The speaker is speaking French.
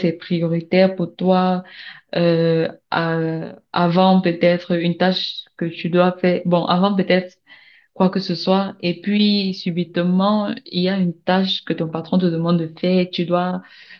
c'est prioritaire pour toi euh, à- avant peut-être une tâche que tu dois faire. Bon, avant peut-être quoi que ce soit. Et puis, subitement, il y a une tâche que ton patron te demande de faire. Tu dois